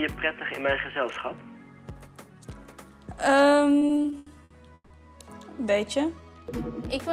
je prettig in mijn gezelschap? Ehm um, een beetje. Ik vond